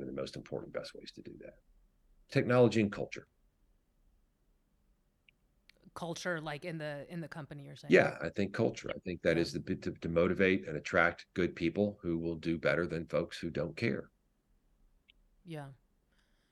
of the most important, best ways to do that. Technology and culture culture like in the in the company you're saying yeah i think culture i think that yeah. is the to, to motivate and attract good people who will do better than folks who don't care yeah